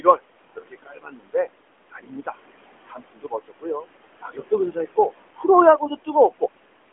이렇게 깔봤는데 아닙니다. 단풍도 멋졌고요. 낙엽도 근사했고 프로야구도 뜨거웠고